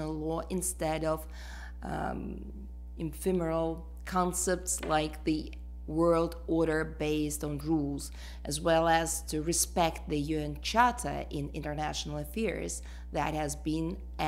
law instead of um, ephemeral concepts like the world order based on rules, as well as to respect the UN Charter in international affairs that has been